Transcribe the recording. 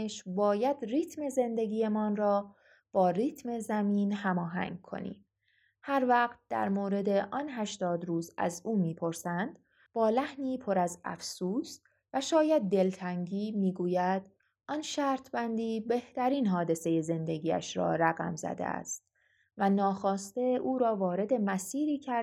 باید ریتم زندگیمان را با ریتم زمین هماهنگ کنیم. هر وقت در مورد آن هشتاد روز از او میپرسند با لحنی پر از افسوس و شاید دلتنگی میگوید آن شرط بندی بهترین حادثه زندگیش را رقم زده است و ناخواسته او را وارد مسیری کرده